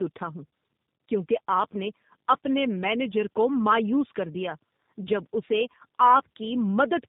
اٹھا ہوں کیونکہ آپ نے اپنے مینیجر کو مایوس کر دیا جب اسے آپ کی مدد